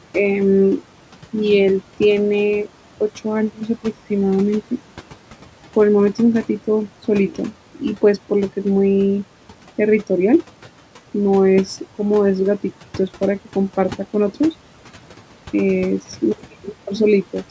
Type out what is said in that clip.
em, y él tiene ocho años aproximadamente. Por el momento es un gatito solito y pues por lo que es muy territorial, no es como esos gatitos para que comparta con otros, es más bien por solito,